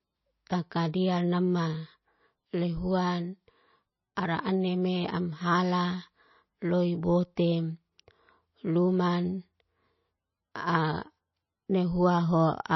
takadial nama. Loy huan araeneme am hala loy botem. Luman a nehuahoa'a